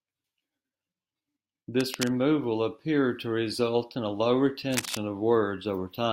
This removal appeared to result in a low retention of words over